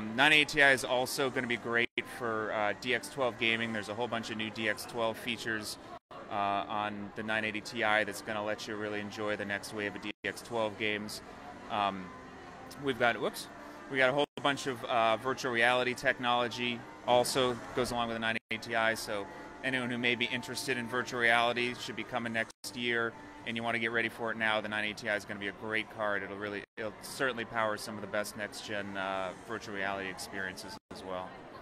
980 Ti is also going to be great for uh, DX12 gaming. There's a whole bunch of new DX12 features uh, on the 980 Ti that's going to let you really enjoy the next wave of DX12 games. Um, we've got whoops we got a whole bunch of uh, virtual reality technology also goes along with the 980 Ti. So anyone who may be interested in virtual reality should be coming next year and you want to get ready for it now, the 980 Ti is going to be a great card. It'll really, it'll certainly power some of the best next gen uh, virtual reality experiences as well.